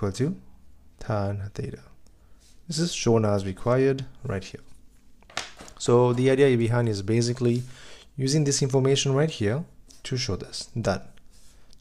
to tan theta. This is shown as required right here. So the idea behind is basically using this information right here to show this. Done.